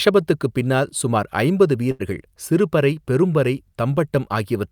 ரிஷபத்துக்குப் பின்னால் சுமார் ஐம்பது வீரர்கள் சிறுபறை பெரும்பறை தம்பட்டம் ஆகியவற்றை